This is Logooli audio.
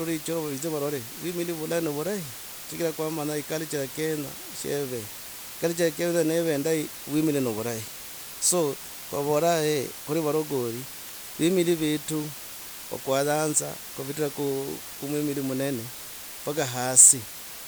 vaturicho vidzi varore. Vwimili vula no vurahi chigira kwamanya eculture ya kenya sheve. Eculture ya kenya neve indayi vwimili novulahi. So ovola he guli valokoli. vemili vetu vwokwanyanza kuuita ku mwimili munene mpaka hasi